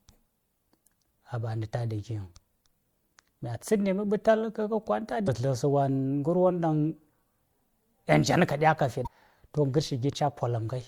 ban taɗi givŋ. Mya tstni ma ɓital ma kwan taɗi, zlaŋsawan ngarwon ɗaŋ, ɗaŋ jan ka ɗya ka fi To ngarshi gica polamghai.